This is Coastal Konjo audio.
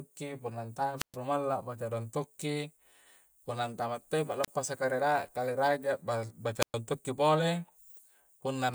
to'ki punna taba'a rumalla bacang doa to'ki, punna antama to'i palappasa kareha' karehaja baca doa to' ki pole punna